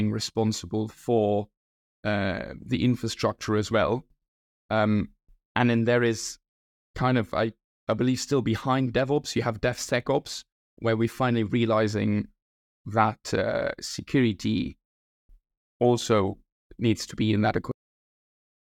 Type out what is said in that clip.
responsible for uh, the infrastructure as well. Um, and then there is kind of, I, I believe, still behind DevOps, you have DevSecOps, where we're finally realizing that uh, security also needs to be in that equation,